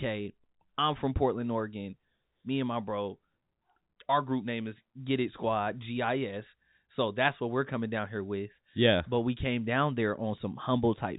okay, I'm from Portland, Oregon. Me and my bro, our group name is Get It Squad, GIS. So that's what we're coming down here with. Yeah. But we came down there on some humble type